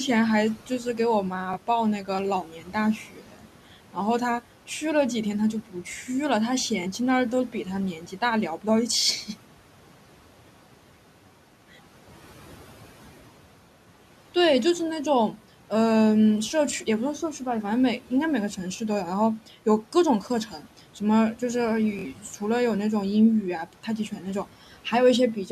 前还就是给我妈报那个老年大学，然后她去了几天，她就不去了，她嫌弃那儿都比她年纪大，聊不到一起。对，就是那种，嗯、社区也不是社区吧，反正每应该每个城市都有，然后有各种课程，什么就是语除了有那种英语啊、太极拳那种，还有一些比